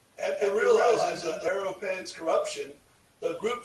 After realizing the Aeropan's corruption, the group